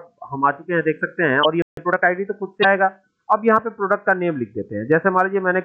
अब हम आ चुके हैं देख सकते हैं और ये प्रोडक्ट आईडी तो खुद आएगा अब यहाँ पे प्रोडक्ट का नेम लिख देते हैं जैसे मान लीजिए मैंने